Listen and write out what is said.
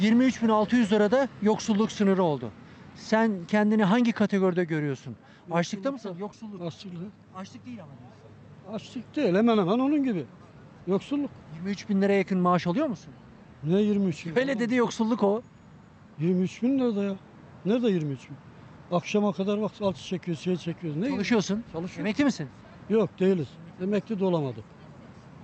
23.600 lirada yoksulluk sınırı oldu. Sen kendini hangi kategoride görüyorsun? Açlıkta mısın? Yoksulluk. Açlık. Açlık değil ama. Açlık değil hemen hemen onun gibi. Yoksulluk. 23 bin liraya yakın maaş alıyor musun? Ne 23 bin? Öyle dedi yoksulluk o. 23 bin nerede ya? Nerede 23 bin? Akşama kadar bak altı çekiyoruz, şey çekiyoruz. Ne? Çalışıyorsun. Çalışıyorsun. Emekli misin? Yok değiliz. Emekli de olamadık.